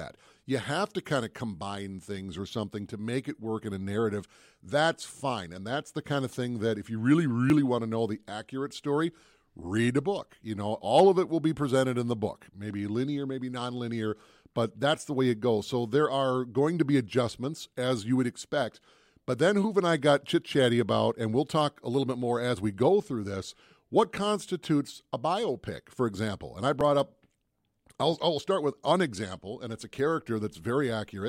that? You have to kind of combine things or something to make it work in a narrative. That's fine. And that's the kind of thing that if you really, really want to know the accurate story, read a book. You know, all of it will be presented in the book, maybe linear, maybe nonlinear, but that's the way it goes. So there are going to be adjustments as you would expect. But then Hoove and I got chit chatty about, and we'll talk a little bit more as we go through this, what constitutes a biopic, for example. And I brought up, I'll, I'll start with an example, and it's a character that's very accurate,